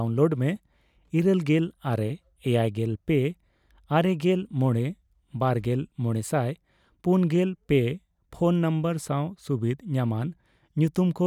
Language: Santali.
ᱰᱟᱣᱩᱱᱞᱳᱰ ᱢᱮ ᱤᱨᱟᱹᱞ ᱜᱮᱞ ᱟᱨᱮ ,ᱮᱭᱟᱭᱜᱮᱞ ᱯᱮ ,ᱟᱨᱮᱜᱮᱞ ᱢᱚᱲᱮ ,ᱵᱟᱨᱜᱮᱞ ,ᱢᱚᱲᱮᱥᱟᱭ ᱯᱩᱱᱜᱮᱞ ᱯᱮ ᱯᱷᱚᱱ ᱱᱚᱢᱵᱚᱨ ᱥᱟᱣ ᱥᱩᱵᱤᱫᱷ ᱧᱟᱢᱟᱱ ᱧᱩᱛᱩᱢ ᱠᱚ